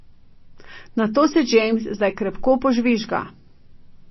Na to se James zdaj krepko požvižga.